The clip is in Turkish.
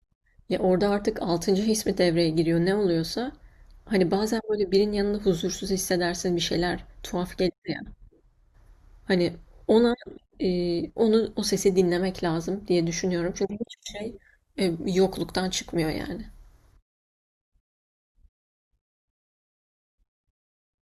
ya orada artık altıncı his mi devreye giriyor ne oluyorsa hani bazen böyle birinin yanında huzursuz hissedersin bir şeyler tuhaf gelir ya. Hani ona e, onu o sesi dinlemek lazım diye düşünüyorum. Çünkü hiçbir şey e, yokluktan çıkmıyor yani.